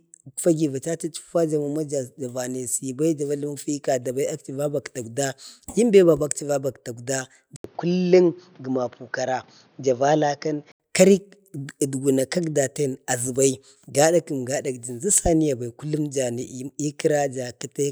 fagi ja chafakfaja mama janai səyi bai, ja vajlumu be kada bai, akchi vabək takwda, ja kullum gəna pukara, ja va lekan, karik adguna kak daten aʒubai gadakəm gada janʒu saniya bai, kullun janai kəra jakəfai